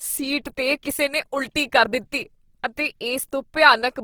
seat 'ਤੇ ਕਿਸੇ ਨੇ ਉਲਟੀ ਕਰ ਦਿੱਤੀ ਅਤੇ ਇਸ ਤੋਂ ਭਿਆਨਕ